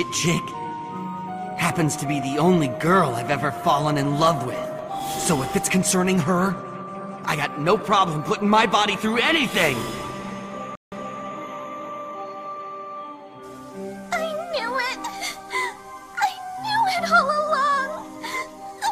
chick. Happens to be the only girl I've ever fallen in love with. So if it's concerning her, I got no problem putting my body through anything!